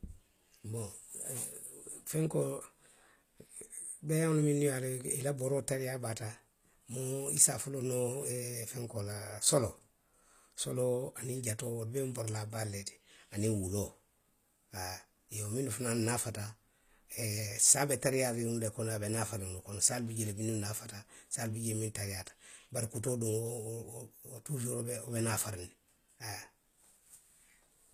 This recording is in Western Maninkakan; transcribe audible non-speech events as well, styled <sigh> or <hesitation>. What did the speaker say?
<unintelligible> fenkoo, beeyaŋolu minnu ye a loŋ ko, i la boroo tariyaa baata. i se a foloo noo fenkoo la e <hesitation> solooo. soloo aniŋ jatoo wolu bee mu borilaa baalu le ti, aniŋ wuloo. Haa, iyoo minnu fanaŋ naafata <hesitation> saa be tariyaariŋolu le kono a be naafariŋolu kono. Saalu bi jee le minnu naafata, saalu bi jee le minnu tariyaata. Bari kutoo duŋ wo, wo, wo tuusuru wo be naafariŋ. Haa